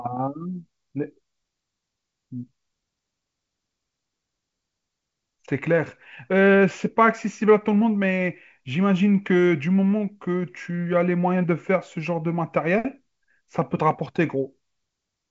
Voilà. Le- C'est clair. Euh, c'est pas accessible à tout le monde, mais j'imagine que du moment que tu as les moyens de faire ce genre de matériel, ça peut te rapporter gros.